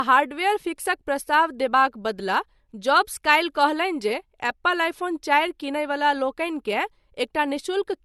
hardware फिक्सक प्रस्ताव देबाक बदला, जॉब्स काल्हि कहलनि जे एप्पल आईफोन चारि कीनयवला लोकनिकेँ एकटा निःशुल्क